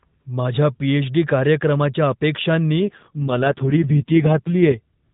माझ्या पीएचडी कार्यक्रमाच्या अपेक्षांनी मला थोडी भीती घातलीये.